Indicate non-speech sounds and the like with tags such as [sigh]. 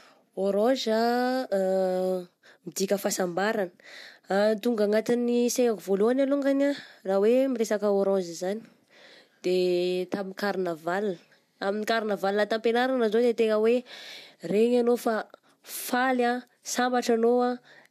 Orange ah [hesitation] midika fahasambarana [hesitation] tonga anatin'ny saignako voalohany longany ah raha hoe miresaka orange zany de tamin'ny carnaval, tamin'ny carnaval tampianaragna zao tegna hoe regny enao fa faly, sambatra anao ah